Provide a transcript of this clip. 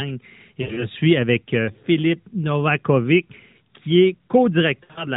Et je suis avec Philippe Novakovic, qui est co-directeur de la